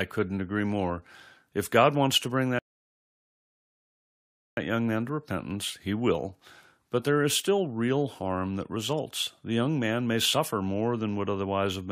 couldn't agree more. If God wants to bring that young man to repentance, he will. But there is still real harm that results. The young man may suffer more than would otherwise have